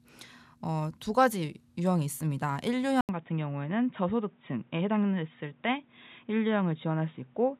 어, 두 가지 유형이 있습니다. 1유형 같은 경우에는 저소득층에 해당했을 때 1유형을 지원할 수 있고